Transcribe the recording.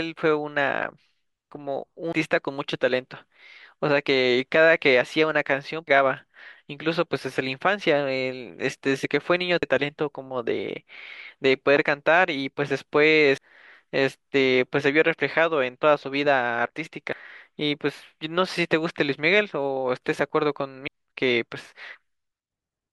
fue una, como un artista con mucho talento. O sea que cada que hacía una canción, pegaba. Incluso pues desde la infancia, él, este, desde que fue niño talento como de, de poder cantar y pues después, este, pues se vio reflejado en toda su vida artística. Y pues yo no sé si te guste Luis Miguel o estés de acuerdo conmigo, que pues